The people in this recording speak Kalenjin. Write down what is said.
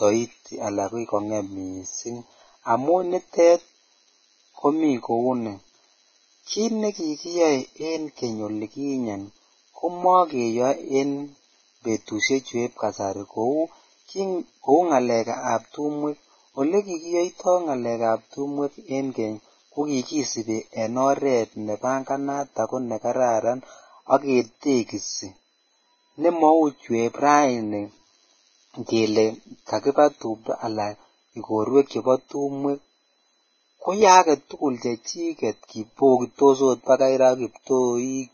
soiti alaa kikong'em mising amun nitet komii kouni, kiit nekikiyoe keny olikinye komokeyoe en betushechueb kasari kouu ng'alekab tumwek, olekikiyoito ng'alekab tumwek en keny ko kikisibi en oreet nebanganat ak ko nekararan ak ketekisi nemou chueb raini kelee kakiba tumndo alaa ikorwek chebo tumwek koyoe aketukul chechiket bokitos oot bakai raa kiptoik,